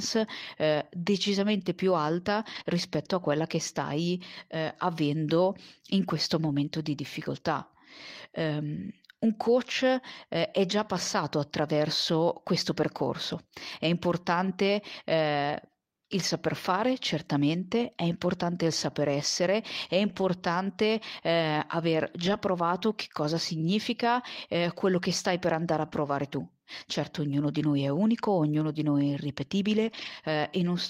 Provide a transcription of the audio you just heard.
eh, decisamente più alta rispetto a quella che stai eh, avendo in questo momento di difficoltà. Um, un coach eh, è già passato attraverso questo percorso. È importante eh, il saper fare certamente, è importante il saper essere, è importante eh, aver già provato che cosa significa eh, quello che stai per andare a provare tu. Certo, ognuno di noi è unico, ognuno di noi è irripetibile eh, e non sto